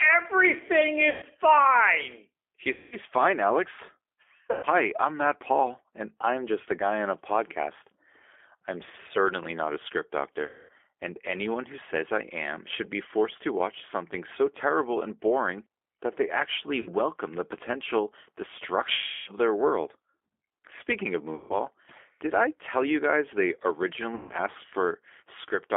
Everything is fine. He he's fine, Alex. Hi, I'm Matt Paul, and I'm just the guy on a podcast. I'm certainly not a script doctor and anyone who says I am should be forced to watch something so terrible and boring that they actually welcome the potential destruction their world. Speaking of Moonfall, did I tell you guys they originally asked for script